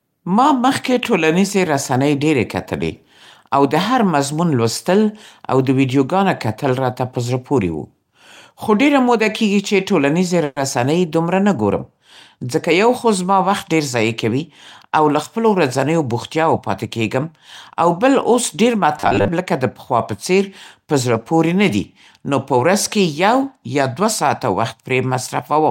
ما مخکې ټولنیزې رسنۍ ډېرې کتلې او د هر مضمون لوستل او د ویډیوګانو کتل راته په زړه پورې وو. خو ډېره موده کېږي چې ټولنیزې رسنۍ دومره نه ګورم. ځکه یو خو زما وخت ډېر ضایع کوي او له خپلو ورځنیو بوختیاوو پاتې کېږم او بل اوس ډېر مطالب لکه د پخوا په څېر په زړه پورې نه دي. نو په ورځ کې یو یا دوه ساعته وخت پرې مصرفوم.